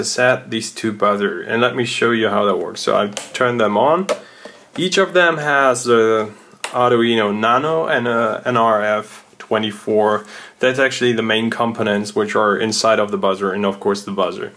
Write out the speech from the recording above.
I said, these two buzzer, and let me show you how that works. So I've turned them on. Each of them has a Arduino Nano and a, an RF24. That's actually the main components which are inside of the buzzer and of course the buzzer.